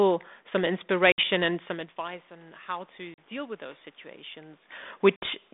some inspiration and some advice on how to deal with those situations. Which